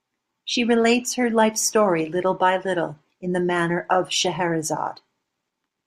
She relates her life story little by little in the manner of Scheherazade.